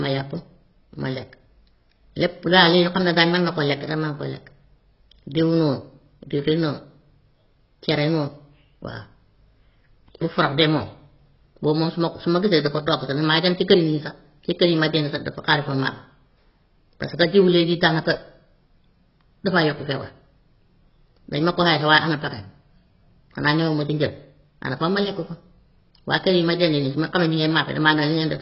yàpp ma lekk, lépp laa lu yu xam ne daañ mën na ko lekk rek maa ngi koy lekk, diw noo, diwtiir noo, cere noo waa. Yu forox de moom boobu moom su ma su ma gisee ka ko togg sax damay dem ci këri nit ñi sax ci kër yi ma dend sax dafa xaari kon naa ko, parce que diwu léegi yi daanaka daf may yokk feebar, dañ ma ko aaye sax waaye awma pexe, xanaa newuma si njël wante kon ma lekk ko, waaye kër yi ma dend nii su ma xamee ñu ngee maafe damaa ne lu ngeen de